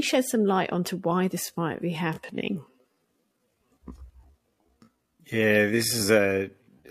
shed some light onto why this might be happening? Yeah, this is a.